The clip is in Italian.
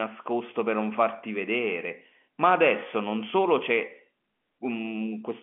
nascosto per non farti vedere. Ma adesso non solo c'è um, questa